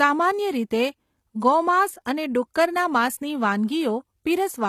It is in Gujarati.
સામાન્ય રીતે, ગોમાંસ અને ડુક્કરના માસની વાનગીઓ પીરસવામાં